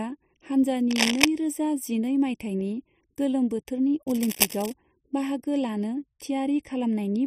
हानजानि नै रोजा जिनै माइथायनि गोलोम बोथोरनि अलिम्पिकआव बाहागो लानो थियारि खालामनायनि